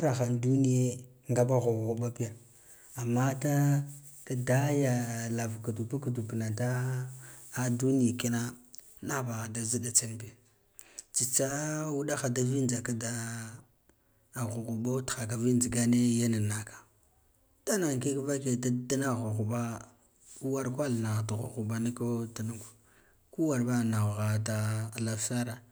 duniya ngabah ghughuɓa biya amma da, da ya lav gudupa gudupna da ah duni kina nah baha da zida tsinbe tsitsa udahe da vijhaka da a ghughuɓo yen naka dana ngig kake da diddna ghughuba warkwal nagha da ghughuɓa niko tunak ku ware bah nagha da lav sar